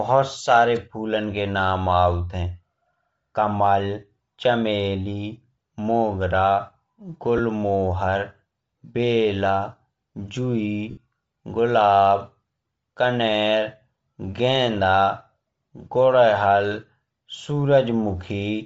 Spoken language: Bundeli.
बहुत सारे फूलन के नाम आउत है। कमल, चमेली, मोगरा, गुलमोहर, बेला, जुई। गुलाब, कनेर, गेंद, गु़धल, सूरजमुखी।